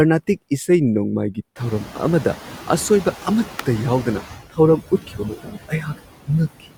ꯀꯔꯅꯥꯇꯤꯛ ꯏꯁꯩ-ꯅꯣꯡꯃꯥꯏꯒꯤ ꯊꯧꯔꯝ ꯑꯃꯗ ꯑꯁꯣꯏꯕ ꯑꯃꯠꯇ ꯌꯥꯎꯗꯅ ꯊꯧꯔꯝ ꯎꯠꯈꯤꯕ ꯃꯇꯝꯗ ꯑꯩꯍꯥꯛ ꯉꯛꯈꯤ